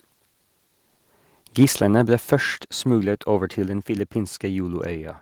Gislene ble først smuglet over til den filippinske Jolo-øya.